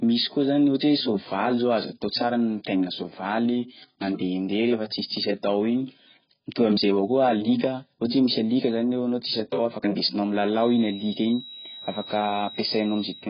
misy koa zany ohatry hoe soavaly zao azo atao tsara ny mitaingina soavaly mandehandeha rehefa tsisy tsisy atao igny, mitovy amzay koa alika, ohatra hoe misy alika zany eo anao tsisy atao afaka andesinao milalao iny alika iny, afaka ampiasainao am'zay